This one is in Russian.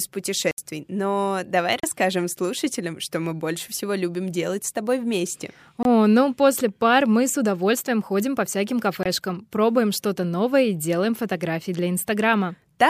путешествий, но давай расскажем слушателям, что мы больше всего любим делать с тобой вместе. О, ну после пар мы с удовольствием ходим по всяким кафешкам, пробуем что-то новое и делаем фотографии для Инстаграма. Так,